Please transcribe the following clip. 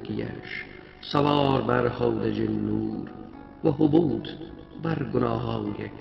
کودکیش سوار بر حودج نور و حبود بر گناههای